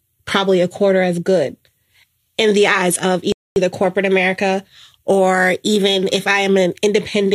probably a quarter as good in the eyes of either corporate America or even if I am an independent